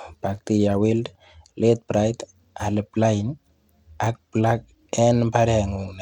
bacteria wilt, late bright, early blight ak black en mbarengung